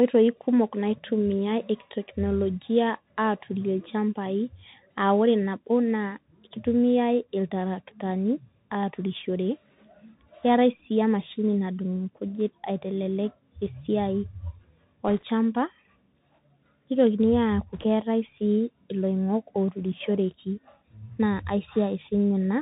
inkoitoi kumok naitumiai e teknolojia aturie ilchambai, ah ore nabo naa kitumiai iltarakitani aturishore, Keetae si emashini nadung' inkujit aitelelek esiai olchamba, nitokini aku keetae si iloing'ok oturushereki, naa aisiai sinye ina,